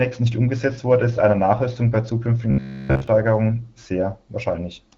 zunächst nicht umgesetzt wurde, ist eine Nachrüstung bei zukünftigen Kampfwertsteigerung sehr wahrscheinlich.